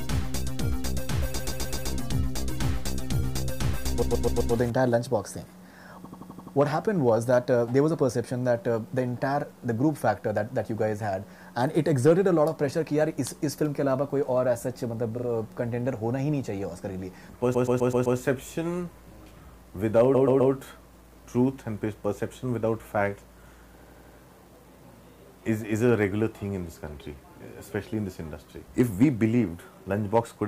For the entire lunchbox thing, what happened was that uh, there was a perception that uh, the entire the group factor that that you guys had and it exerted a lot of pressure कि यार इस इस film के अलावा कोई और as such मतलब uh, contender होना ही नहीं चाहिए ऑस्कर के लिए perception without truth and perception without fact is is a regular thing in this country especially in this industry. If we believed Lunchbox could